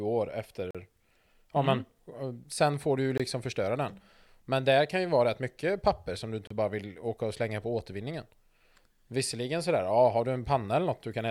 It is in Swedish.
år efter, ja mm. men sen får du ju liksom förstöra den. Men där kan ju vara rätt mycket papper som du inte bara vill åka och slänga på återvinningen. Visserligen sådär, ja, har du en panna eller något du kan